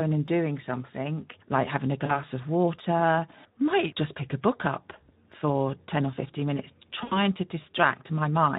and doing something like having a glass of water, might just pick a book up for 10 or 15 minutes, trying to distract my mind